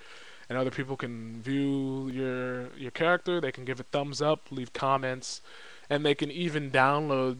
And other people can view your your character. They can give it thumbs up, leave comments, and they can even download